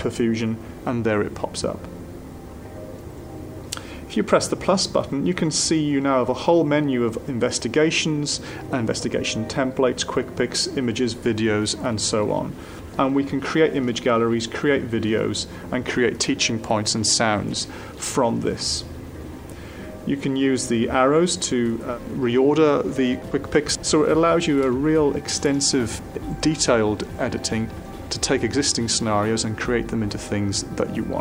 perfusion and there it pops up. If you press the plus button, you can see you now have a whole menu of investigations, investigation templates, quick picks, images, videos, and so on. And we can create image galleries, create videos, and create teaching points and sounds from this. You can use the arrows to uh, reorder the quick picks, so it allows you a real extensive, detailed editing to take existing scenarios and create them into things that you want.